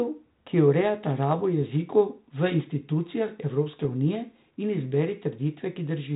ki urejata rabo jezikov v institucijah Evropske unije, in izberi trditve, ki držijo.